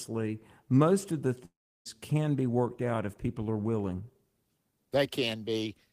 most of the things can be worked out if people are willing. They can be.